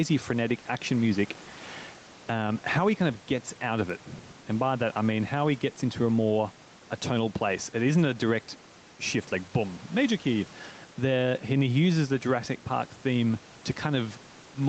frenetic action music, um, how he kind of gets out of it. And by that, I mean how he gets into a more atonal place. It isn't a direct shift, like boom, major key. There, and he uses the Jurassic Park theme to kind of